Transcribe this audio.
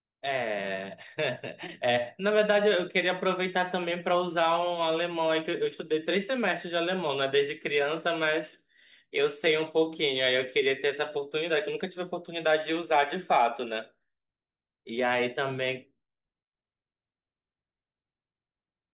É, é, na verdade, eu queria aproveitar também para usar um alemão aí, que eu eu estudei três semestres de alemão, né, desde criança, mas eu sei um pouquinho, aí eu queria ter essa oportunidade, que eu nunca tive a oportunidade de usar de fato, né? E aí também.